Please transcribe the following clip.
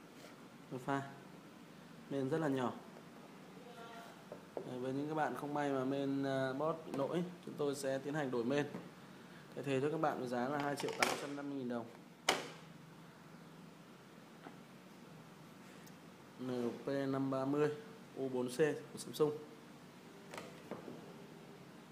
alpha men rất là nhỏ Đấy, với những các bạn không may mà men à, bot lỗi chúng tôi sẽ tiến hành đổi men thay thế cho các bạn với giá là 2 triệu 850 nghìn đồng NP530 U4C của Samsung